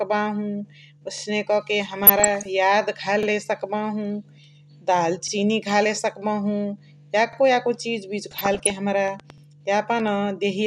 सकबहु, ओसने क के हमरा याद सकबहु, दाल्चिनी घाले सकबहु, याको याको चिज्बिजु घाल के हमरा यापन देहिया